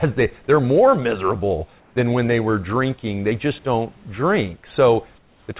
as they, they're more miserable than when they were drinking. They just don't drink. So the